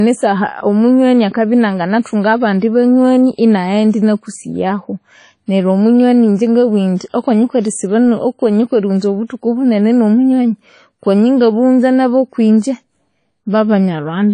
Nisahanisa omunyoni akabya inanganathunga abandi banyoni inaghenda inakusighahu. Neryo omunyoni inje ngabugha indi okwanya kwerighunza obuthuku obunene nomunyoni, kwanya ingabunza nabokwinje, babanyalhughanda